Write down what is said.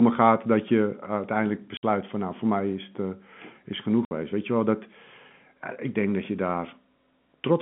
gaat, dat je uiteindelijk besluit van nou, voor mij is het eh, is genoeg geweest. Weet je wel, dat, ik denk dat je daar trots